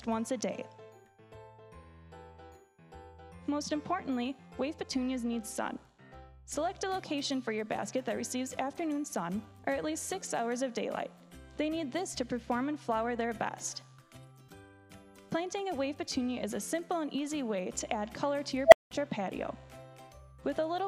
once a day. Most importantly, wave petunias need sun, Select a location for your basket that receives afternoon sun or at least 6 hours of daylight. They need this to perform and flower their best. Planting a wave petunia is a simple and easy way to add color to your or patio. With a little